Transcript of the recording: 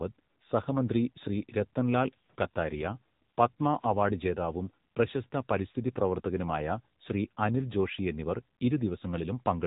സഹമന്ത്രി ശ്രീ രത്തൻലാൽ കത്താരിയ, പത്മ അവാർഡ് ജേതാവും പ്രശസ്ത പരിസ്ഥിതി പ്രവർത്തകനുമായ ശ്രീ അനിൽ ജോഷി എന്നിവർ ഇരു ദിവസങ്ങളിലും